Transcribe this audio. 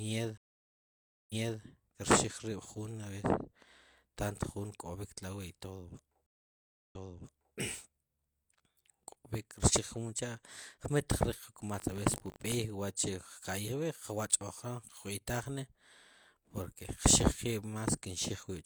miedo xkixij rib' jun a veces tanto jun kk'b'ik tlawi' y todo kk'ob'ik kirxij wucha' miy tiq riq jun kmatz a veces pub'ey wachi' qkayij wi' qwoach' wur jlom qwitajen'e poque qxijquib' mas kin xinjwib'